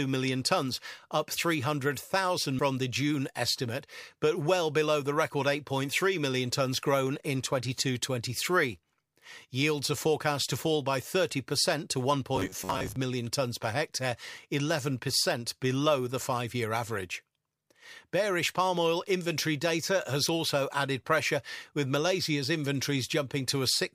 million tonnes, up 300,000 from the June estimate, but well below the record 8.3 million tonnes grown in 22-23. Yields are forecast to fall by 30% to 1.5 million tonnes per hectare, 11% below the five year average. Bearish palm oil inventory data has also added pressure, with Malaysia's inventories jumping to a six